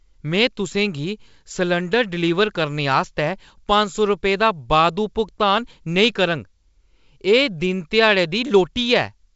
मैं तुसें गी सलैंडर डिलीवर करने आस्तै पंज रपेंऽ दा बाद्धू भुगतान नेईं करङ। एह् दिनध्याड़े दी लोट्टी ऐ!